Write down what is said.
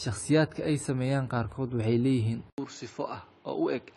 Shakhsiyaadka ay saameeyeen qaarkood waxay leeyihiin ur sifo ah oo u eg